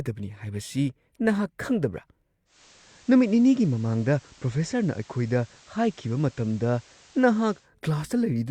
ꯍꯥꯏꯕꯁꯤ ꯅꯍꯥꯛ ꯈꯪꯗꯕ꯭ꯔꯥ? ꯅꯨꯃꯤꯠ ꯅꯤꯅꯤꯒꯤ ꯃꯃꯥꯡꯗ ꯄ꯭ꯔꯣꯐꯦꯁꯔꯅ ꯑꯩꯈꯣꯏꯗ ꯍꯥꯏꯈꯤꯕ ꯃꯇꯝꯗ ꯅꯍꯥꯛ ꯀ꯭ꯂꯥꯁꯇ ꯂꯩꯔꯤꯗꯨꯗꯤ